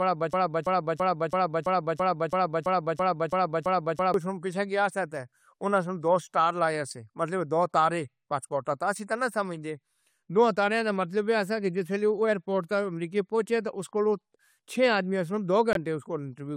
نال ہُنر دو star life مطلب دو تارے۔ پاسپورٹ تاں اصلی تاں نہ سمجھے۔ دو تانے دا مطلب ہے کہ جیسے ہی تساں ایئرپورٹ تے پہنچو تاں اسنوں چھہ آدمی دو، گھنٹے اسدا انٹرویو